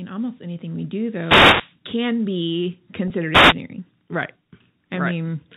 almost anything we do, though, can be considered engineering. Right. I right. mean,